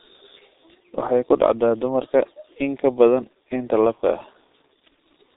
Waxay ku dhacdaa dumarka in ka badan inta labka ah.